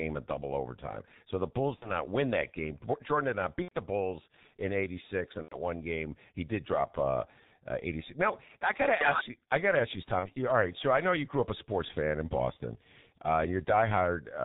game in double overtime. So the Bulls not win that game. Jordan did not beat the Bulls in 86 in one game. He did drop. Uh, uh, 86. Now, I got to ask you, I got to ask you, Tom. You, all right. So I know you grew up a sports fan in Boston uh, and you're a diehard